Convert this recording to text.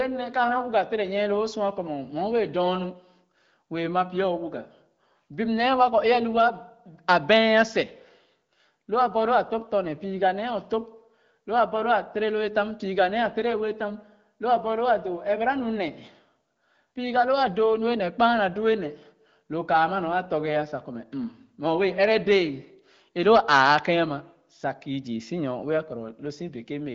nee kaana wuga tere nyie loo o sua kɔ mo mɛ o wɛɛ dorna wɛɛ ma pya o wuga bip nee wa kɔ e a lu wa na a bean sén lo a borloo a tɔ̃ ne piuga nee o tōp w a borloo tere wɛɛ tam puga nee o tere ue tam lo a borloo a doo ɛrɛ ba nu ne piga loo a doo nu ye nee kpaa na du ye ne lo ka ama na tɔrge sa kɔ mɛ m mɛ o wɛɛ ɛrɛ dēē e lo a āā a kèn a ma sa kii zu su nyorue lo a kuro lo su bèkè